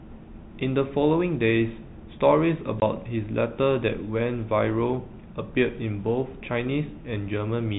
in the following days stories about his letter that went viral appeared in both Chinese and German